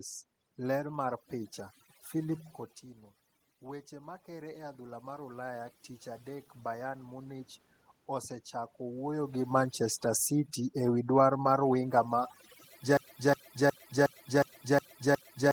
Ler mar picha, Philippe Coutinho .Weche makere e adhula mar Ulaya tich adek Bayern Munich osechako wuoyo gi Manchester City ewi dar mar winga ma Leroy